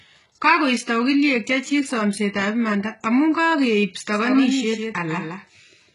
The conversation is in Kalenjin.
Kagoisto ogilyek chechik samset ab imanda amuu kageip stakanishet alak